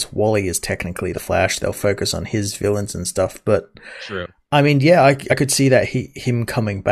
Wally is technically Flash. They'll focus on his villains and stuff. But True. I mean, yeah, I, could see that he him coming